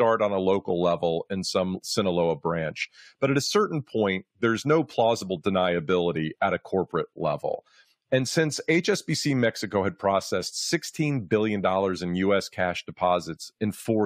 start on a local level in some Sinaloa branch. But at a certain point, there's no plausible deniability at a corporate level. And since HSBC Mexico had processed $16 billion in US cash deposits in four